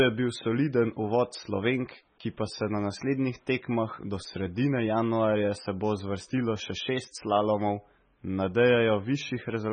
je bil soliden uvod Slovenk, ki pa se na naslednjih tekmah, do sredine januarja se bo zvrstilo še šest slalomov, nadejajo višjih